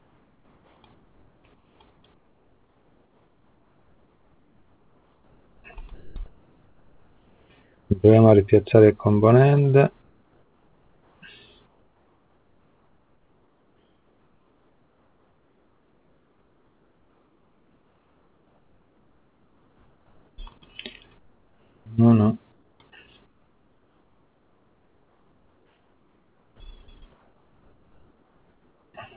proviamo a ripiazzare il componente no no